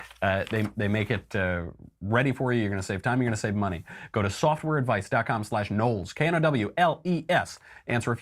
Uh, they, they make it uh, ready for you. You're going to save time. You're going to save money. Go to softwareadvice.com slash Knowles, K-N-O-W-L-E-S. Answer a